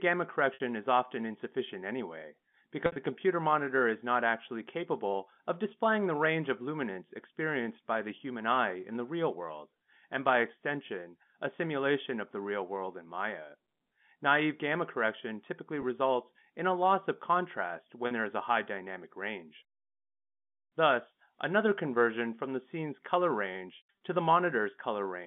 gamma correction is often insufficient anyway, because a computer monitor is not actually capable of displaying the range of luminance experienced by the human eye in the real world, and by extension, a simulation of the real world in Maya naive gamma correction typically results in a loss of contrast when there is a high dynamic range. Thus, another conversion from the scene's color range to the monitor's color